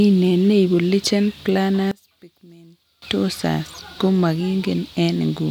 inei neibu lichen planus pigmentosus ko magingen en nguni